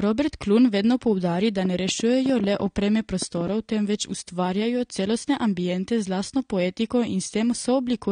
Robert Klun vedno poudari, da ne rešujejo le opreme prostorov, temveč ustvarjajo celostne ambiente z lastno poetiko in s tem sooblikujejo